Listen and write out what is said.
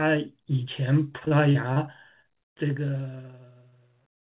以前葡萄牙这个呃